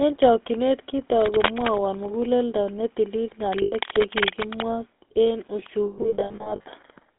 Eng chokchinet kitoi komwawon muguleldo netilil ngalek chegigimwaa eng ushuhuda noto---